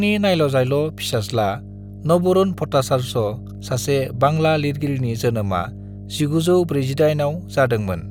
नायल'जाल' फिसाज्ला नबरुन भट्टाचार्य, सासे बांला लिरगिरिनि जोनोमआ 1948 आव जादोंमोन।